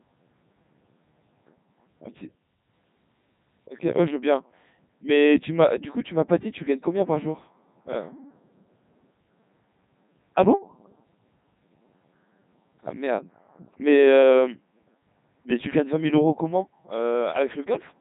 Un petit... Ok, ouais, je veux bien. Mais tu m'as, du coup, tu m'as pas dit, tu gagnes combien par jour? Euh, Ah bon? Ah merde. Mais, euh, mais tu gagnes vingt mille euros comment? Euh, avec le golf?